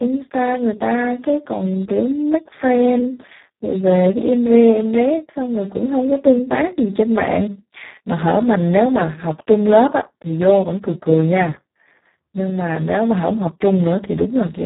Insta người ta cái còn kiểu make friend rồi về cái im re em rét xong rồi cũng không có tương tác gì trên mạng mà hở mình nếu mà học chung lớp á thì vô vẫn cười cười nha nhưng mà nếu mà không học chung nữa thì đúng là kiểu